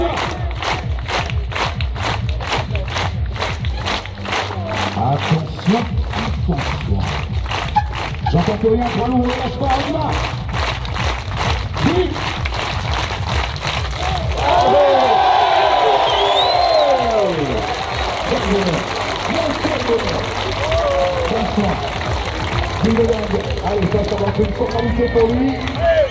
va. Attention, attention. J'entends plus rien, Pralou, on ne lâche pas, on y va. Non, c'est Allez, ça, va être une formalité pour lui.